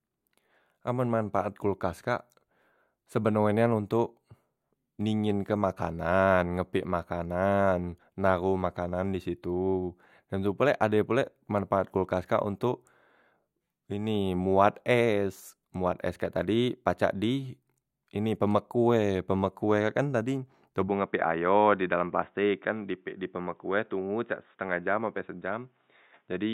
Amen manpaat kolkas kak sebeno e nian ontok dinginken makanan, nge pek makanan, naroh makanan disitu, dem tu pulek ade pulek manpaat kolkas kak ontok ini moat es moat es kak tadi pacak di ini pembeku e, pembeku e kan tadi toboh nge pek ayo di dalam plastik kan di pek di pembeku e tunggo cak setengah jam ape sejam jadi